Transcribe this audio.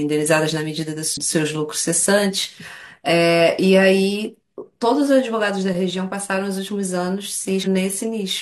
indenizadas na medida da dos seus lucros cessantes. Eh, e aí, todos os advogados da região passaram os últimos anos se nesse nicho,